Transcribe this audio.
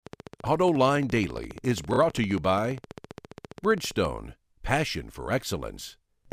AutoLine Daily is brought to you by Bridgestone, Passion for Excellence,